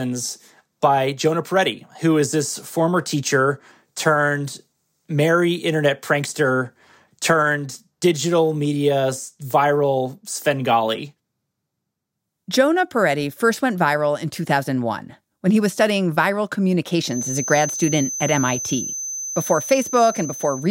by Jonah Peretti, who is this former teacher turned merry internet prankster turned digital media viral Svengali. Jonah Peretti first went viral in 2001 when he was studying viral communications as a grad student at MIT, before Facebook and before